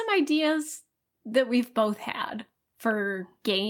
ideas that we've both had for